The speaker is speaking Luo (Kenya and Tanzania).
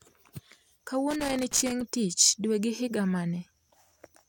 Kawuon en chieng tich dwe gi higa mane